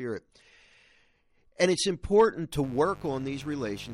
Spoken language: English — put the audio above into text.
Spirit. And it's important to work on these relationships